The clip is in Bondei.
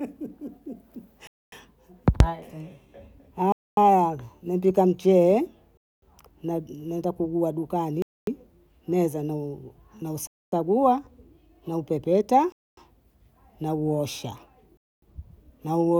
Aya nimpika mchele, naenda kugula dukani, nezano nausagua, naupepeta, nauosha,